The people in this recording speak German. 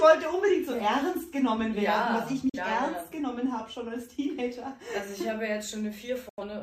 wollte unbedingt so ernst genommen werden, ja, was ich mich ja, ernst ja. genommen habe schon als Teenager. Also ich habe jetzt schon eine Vier vorne